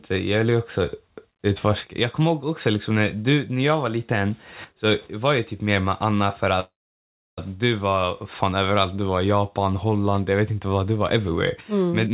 jag vill ju också utforska. Jag kommer ihåg också liksom när, du, när jag var liten så var jag typ mer med Anna för att du var fan överallt. Du var i Japan, Holland, jag vet inte vad, du var everywhere. Mm. Men